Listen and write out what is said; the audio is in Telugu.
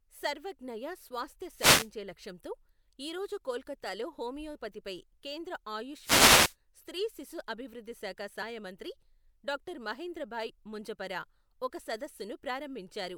సర్వజ్ఞయ స్వాస్థ్య సాధించే లక్ష్యంతో, ఈ రోజు కోల్కతాలో హోమియోపతిపై కేంద్ర ఆయుష్ మరియు స్త్రీ శిశు అభివృద్ధి శాఖ సహాయ మంత్రి డాక్టర్ మహేంద్రభాయ్ ముంజపరా, ఒక సదస్సును ప్రారంభించారు.